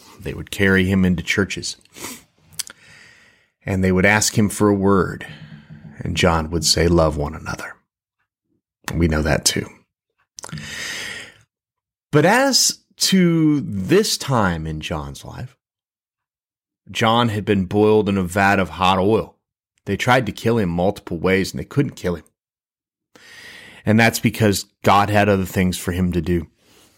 they would carry him into churches and they would ask him for a word. And John would say, Love one another. We know that too. But as to this time in John's life, John had been boiled in a vat of hot oil. They tried to kill him multiple ways and they couldn't kill him. And that's because God had other things for him to do.